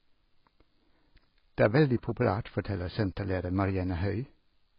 Det er veldig populært, forteller senterleder Marianne Høi.